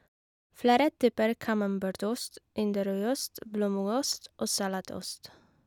Flere typer camembert-ost, Inderøyost, blåmuggost og salatost.